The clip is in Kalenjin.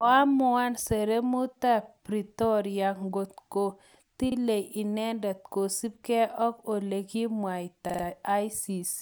Koamuan sereemutap Pretoria ngot ko tilei inendet kosup ke ak olekomwaitaICC